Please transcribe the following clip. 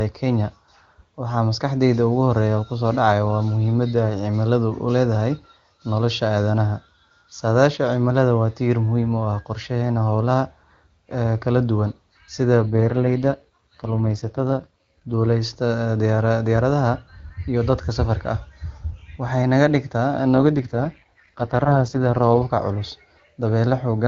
ee Kenya, waxa maskaxdayda ugu horreeya ku soo dhacaya waa muhiimadda ay cimiladu u leedahay nolosha aadanaha. Saadaasha cimilada waa tiir muhiim u ah qorsheynta hawlaha kala duwan sida beeralayda, kalluumeysatada, duulista diyaaradaha iyo dadka safarka ah. Waxay naga digtaa khataraha sida roobab culus, dabeylo xooggan,